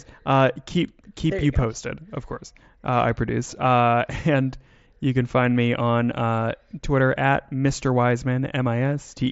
Uh, keep keep there you, you posted, of course. Uh, I produce, uh, and you can find me on uh, Twitter at Mr. Weisman M I S T